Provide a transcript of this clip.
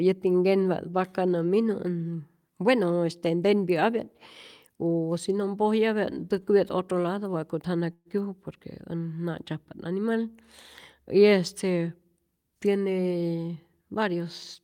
yäti nkenpa't vaca nä minu än bueno este ntenpyäapya't, u si no mpojyapya't, täjkäpya't otro lado wa'kät jana kyuju por que ät na'tzyajpa't animal, y este tiene varios